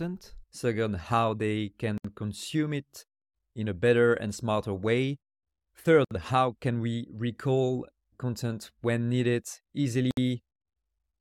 content. Second, how they can consume it in a better and smarter way. Third, how can we recall content when needed easily